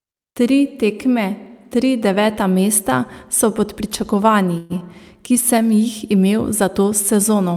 Tri tekme, tri deveta mesta so pod pričakovanji, ki sem jih imel za to sezono.